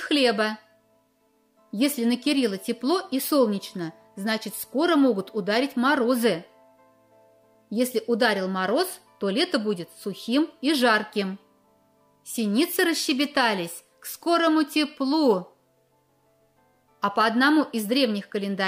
хлеба. Если на Кирилла тепло и солнечно – значит скоро могут ударить морозы. Если ударил мороз, то лето будет сухим и жарким. Синицы расщебетались к скорому теплу. А по одному из древних календарей